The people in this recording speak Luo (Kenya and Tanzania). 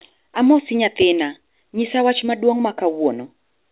Amosi nyathina, nyisa wach maduong' mar kawuono